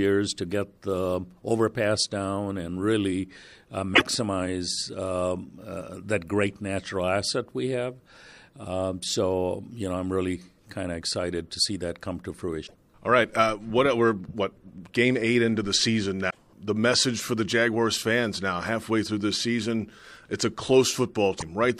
years to get the overpass down and really uh, maximize um, uh, that great natural asset we have. Um, so, you know, I'm really kind of excited to see that come to fruition. All right, uh, what we're what game eight into the season The message for the Jaguars fans now, halfway through this season, it's a close football team right